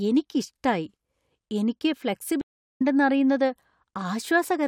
എനിക്കിഷ്ടായി; എനിക്ക് ഫ്ലെക്സിബിലിറ്റി ഉണ്ടെന്ന് അറിയുന്നത് ആശ്വാസകരമാണ്.